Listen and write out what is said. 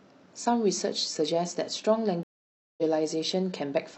some research suggests that strong language visualisations can backfire